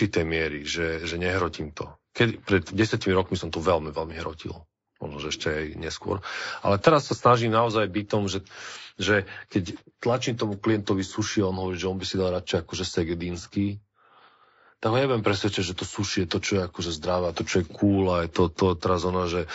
určitej miery, že, že nehrotím to. Keď, pred desetimi rokmi som to veľmi, veľmi hrotil. Možno, že ešte aj neskôr. Ale teraz sa snažím naozaj byť tom, že, že keď tlačím tomu klientovi suši, on hovorí, že on by si dal radšej akože segedínsky, tak ho neviem presvedčiť, že to suši je to, čo je akože zdravé, to, čo je cool a je to, to teraz ona, že,